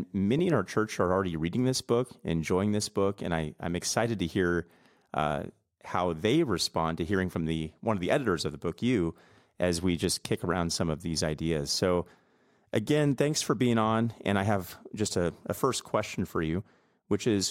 many in our church are already reading this book, enjoying this book, and I, am excited to hear uh, how they respond to hearing from the one of the editors of the book, you, as we just kick around some of these ideas. So, again, thanks for being on. And I have just a, a first question for you, which is